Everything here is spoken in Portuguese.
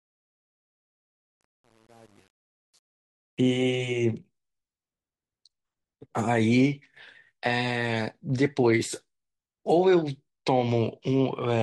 É, ou um pão francês também daria. E aí, é, depois, ou eu tomo um,